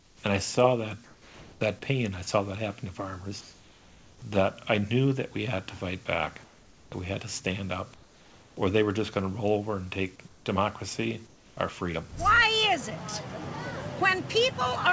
And I saw that that pain, I saw that happen to farmers, that I knew that we had to fight back, that we had to stand up, or they were just going to roll over and take democracy, our freedom. Why is it when people are